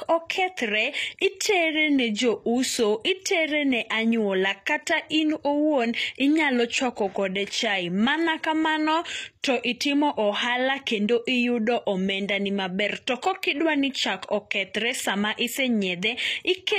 okethre, iterene jouso, iterene anyuola, kata in owuon inyalo chuako kode chai, mana kamano to itimo ohala, kendo iyudo omendani maber. To kokidwani chak okethre sama isenyiethe, ikete